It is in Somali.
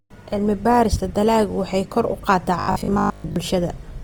Cilmi-baarista dalaggu waxay kor u qaadaa caafimaadka bulshada.